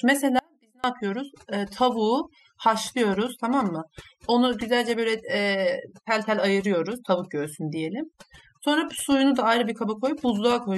Mesela yapıyoruz? Ee, tavuğu haşlıyoruz, tamam mı? Onu güzelce böyle e, tel tel ayırıyoruz, tavuk göğsünü diyelim. Sonra suyunu da ayrı bir kaba koyup buzluğa